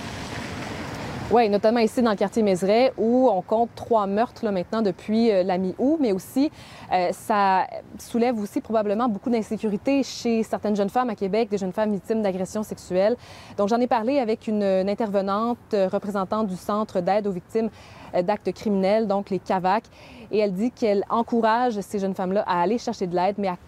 Oui, notamment ici dans le quartier Mézeray, où on compte trois meurtres maintenant depuis euh, la mi-août, mais aussi euh, ça soulève aussi probablement beaucoup d'insécurité chez certaines jeunes femmes à Québec, des jeunes femmes victimes d'agressions sexuelles. Donc j'en ai parlé avec une, intervenante euh, représentante du Centre d'aide aux victimes d'actes criminels, donc les CAVAC, et elle dit qu'elle encourage ces jeunes femmes-là à aller chercher de l'aide, mais à